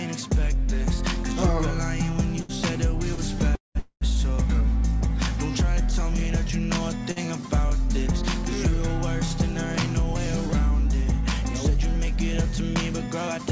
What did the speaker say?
Girl, I